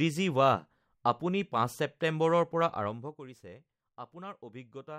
জী ৱাহ. আপুনি ৫ ছেপ্টেম্বৰৰ পৰা আৰম্ভ কৰিছে, আপোনাৰ অভিজ্ঞতা